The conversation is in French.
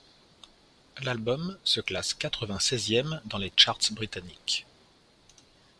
L'album se classe quatre-vingt-seizième dans les charts britanniques.